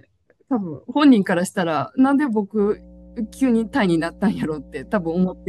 多分本人からしたら、なんで僕、急にタイになったんやろって多分思って